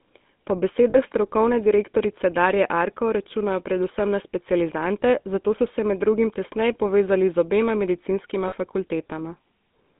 Po besedah strokovne direktorice Darje Arko računajo predvsem na specializante, zato so se med drugim tesneje povezali z obema medicinskima fakultetama.